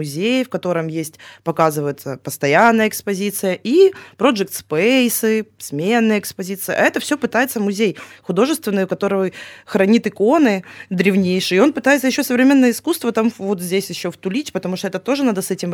музей, в котором есть, показывается постоянная экспозиция, и Project Space, сменная экспозиция. А это все пытается музей художественный, который хранит иконы древнейшие, и он пытается еще современное искусство там вот здесь еще втулить, потому что это тоже надо с этим